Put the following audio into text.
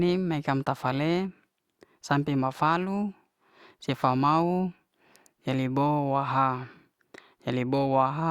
mekan ta fale sampe ma falu sefa mau ely bo'waha. ely bo'waha